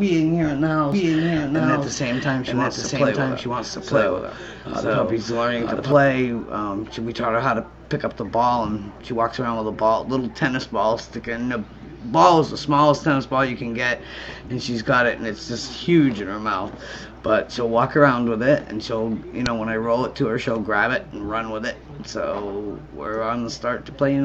being here in the house, and at the same time, she wants to play with her. So uh, the puppy's learning to play. Um, she, we taught her how to pick up the ball, and she walks around with a ball, little tennis ball sticking. The ball is the smallest tennis ball you can get, and she's got it, and it's just huge in her mouth. But she'll walk around with it, and she'll, you know, when I roll it to her, she'll grab it and run with it. So we're on the start to playing